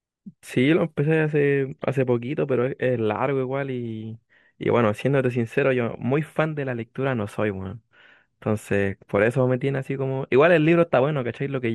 Sí, lo empecé hace, hace poquito, pero es, es largo igual y... Y bueno, siéndote sincero, yo muy fan de la lectura no soy, weón. Entonces, por eso me tiene así como... Igual el libro está bueno, ¿cachai? Lo que